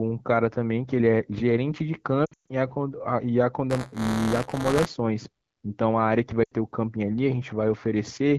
um cara também que ele é gerente de camping e, acom- a- e, acondam- e acomodações. Então a área que vai ter o camping ali, a gente vai oferecer